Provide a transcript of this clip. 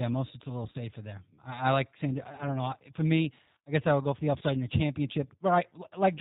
Mostert's a little safer there. I, I like Sanders. I don't know. For me, I guess I would go for the upside in a championship. Right, like